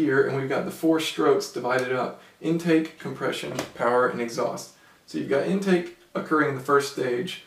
here and we've got the four strokes divided up, intake, compression, power, and exhaust. So you've got intake, occurring in the first stage,